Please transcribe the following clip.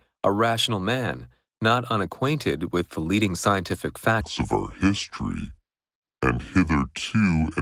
a rational man, not unacquainted with the leading scientific facts of our history, and hitherto